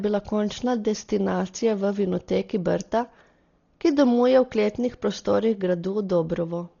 bila končna destinacija v Vinoteki Brda, ki domuje v kletnih prostorih gradu Dobrovo.